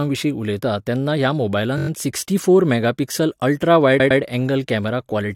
उलयतां तेन्ना ह्या मोबायलांत sixty four mega pixel ultrawide angle camera quality